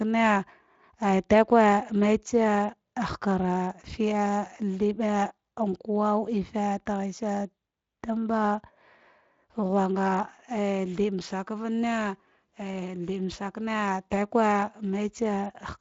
aln tigue, metse, hakare fidi thirde, nkuwe, wadifi, tahsh, tamba, gunga thirdmaskavane third maskene tegue metsi hakure